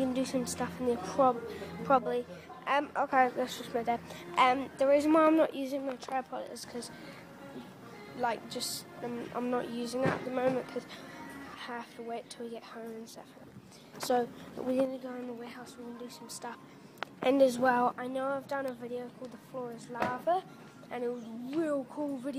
going to do some stuff in there, prob probably. Um, okay, that's just my dad. Um, the reason why I'm not using my tripod is because, like, just I'm not using it at the moment because I have to wait till we get home and stuff. So we're going to go in the warehouse. We're going to do some stuff. And as well, I know I've done a video called The Floor is Lava and it was a real cool